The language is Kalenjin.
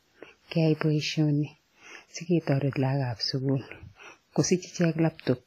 keyai boisioni siketoret lagokap sukul kosich ichek laptop